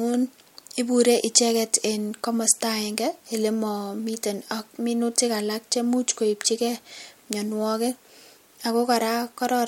amuun iburee ichegeet en komostaa aenge ii ele mamii teen ak minutik alaak chemuuch koipchigei mianwagik ako kora kororon